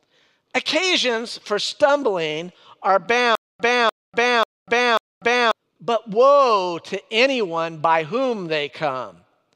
Occasions for stumbling are bound but woe to anyone by whom they come.